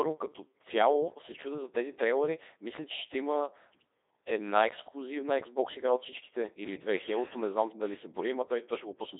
първо като цяло се чуда за тези трейлери. Мисля, че ще има една ексклюзивна Xbox игра от всичките или две. Хелото не знам дали се бори, но той, точно го пусна